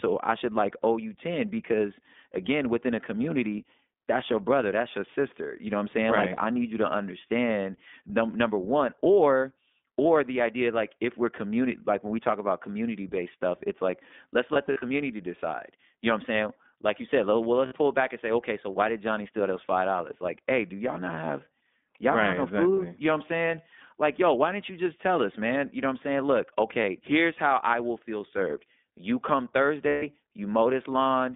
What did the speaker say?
So I should like owe you ten because again, within a community, that's your brother, that's your sister. You know what I'm saying? Right. Like I need you to understand num- number one, or or the idea like if we're community, like when we talk about community based stuff, it's like let's let the community decide. You know what I'm saying? Like you said, well, let's pull back and say, okay, so why did Johnny steal those five dollars? Like, hey, do y'all not have Y'all right, have no exactly. food? You know what I'm saying? Like, yo, why didn't you just tell us, man? You know what I'm saying? Look, okay, here's how I will feel served. You come Thursday, you mow this lawn,